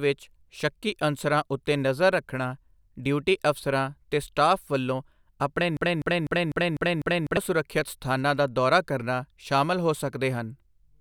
ਵਿੱਚ ਸ਼ੱਕੀ ਅਨਸਰਾਂ ਉੱਤੇ ਨਜ਼ਰ ਰੱਖਣਾ, ਡਿਊਟੀ ਅਫ਼ਸਰਾਂ ਤੇ ਸਟਾਫ਼ ਵੱਲੋਂ ਆਪਣੇ ਅਸੁਰੱਖਿਅਤ ਸਥਾਨਾਂ ਦਾ ਦੌਰਾ ਕਰਨਾ ਸ਼ਾਮਲ ਹੋ ਸਕਦੇ ਹਨ।